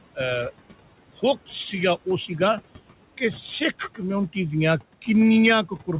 folk ਸੀਗਾ ਉਹ ਸੀਗਾ ਕਿ ਸਿੱਖ ਕਮਿਊਨਿਟੀ ਦੀਆਂ ਕਿੰਨੀਆਂ ਕੁ